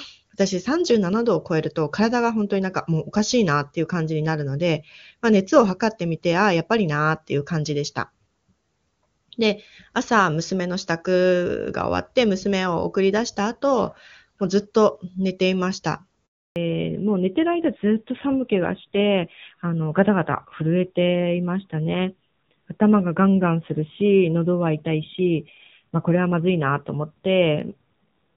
私37度を超えると体が本当になんかもうおかしいなっていう感じになるので、まあ、熱を測ってみて、ああ、やっぱりなっていう感じでした。で、朝娘の支度が終わって娘を送り出した後、もうずっと寝ていました。で、もう寝てる間ずっと寒気がして、あの、ガタガタ震えていましたね。頭がガンガンするし、喉は痛いし、まあこれはまずいなと思って、